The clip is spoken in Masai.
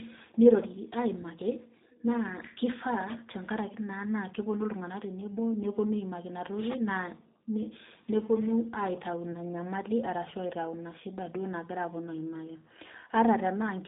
nirori aimaki, naa kifaa tenkaraki naa kiponu iltung'anak tenebo neponu aimaki inatoki, naa neponu aitayu ina nyamali arashu aitayu inashida duo nagira aponu aimaki. Ata tenaa